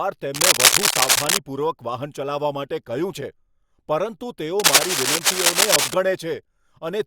તેમને વધુ સાવધાનીપૂર્વક વાહન ચલાવવા માટે કહ્યું છે, પરંતુ તેઓ મારી વિનંતીઓને અવગણે છે અને